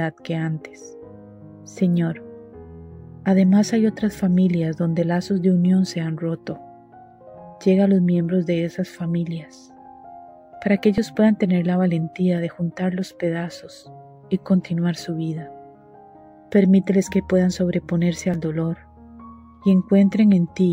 que antes. Señor, Además hay otras familias donde lazos de unión se han roto. Llega a los miembros de esas familias para que ellos puedan tener la valentía de juntar los pedazos y continuar su vida. Permíteles que puedan sobreponerse al dolor y encuentren en ti